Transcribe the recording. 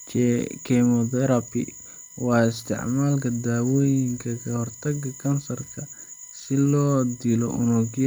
Chemotherapy waa isticmaalka dawooyinka ka hortagga kansarka si loo dilo unugyada